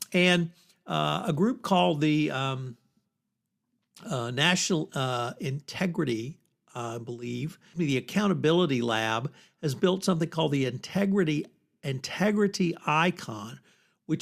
And uh, a group called the um, uh, national uh, integrity, I believe, me, the Accountability Lab has built something called the Integrity Integrity Icon, which